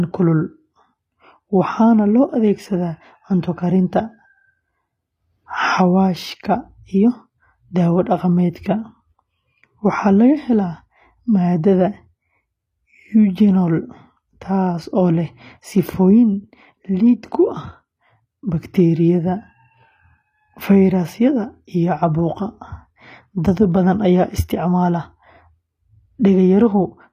kulul, waxaana loo adeegsadaa cunto karinta, xawaashka, iyo daawo dhaqameedka. Waxaa laga helaa maadada eugenol, taasoo leh sifooyin lid ku ah bakteeriyada, fayrasyada, iyo caabuqa. Dad badan ayaa isticmaala Dega yarahu